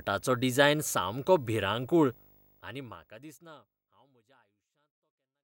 design सामको भिरांकूळ आनी म्हाका दिसना हांव म्हज्याआयुश्यांत तो केन्ना